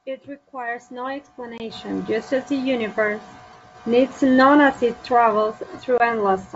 It required no explanation, just as the universe needs none as it travels through endless